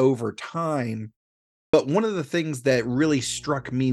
over time. But one of the things that really struck me